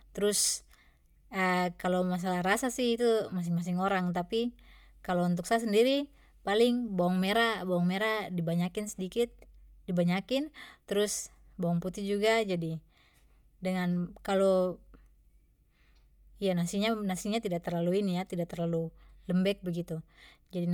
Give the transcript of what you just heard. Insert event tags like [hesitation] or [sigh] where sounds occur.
trus [hesitation] kalo masalah rasa sih itu masing masing orang tapi kalo untuk sa sendiri paling bawang merah bawang merah dibanyakin sdikit dibanyakin trus bawang putih juga jadi dengan kalo, ya nasinya nasinya tida terlalu ini ya tida terlalu lembek begitu jadi